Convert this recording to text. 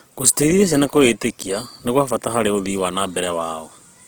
Gũciteithia ciana kwĩĩtĩkia nĩ gwa bata harĩ ũthii wa na mbere wao.